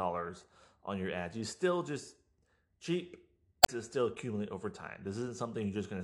on your ads. You still just, cheap prices still accumulate over time. This isn't something you're just gonna